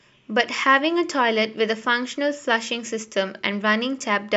but having a toilet with a functional flushing system and running tap